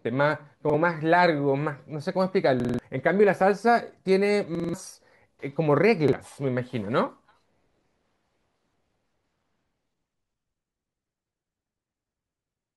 más, como más largo, más, no sé cómo explicarlo. En cambio, la salsa tiene más, eh, como reglas, me imagino, ¿no?